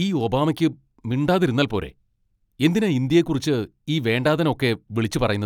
ഈ ഒബാമയ്ക്ക് മിണ്ടാതിരുന്നാൽ പോരേ, എന്തിനാ ഇന്ത്യയെക്കുറിച്ച് ഈ വേണ്ടാതനം ഒക്കെ വിളിച്ചുപറയുന്നത്?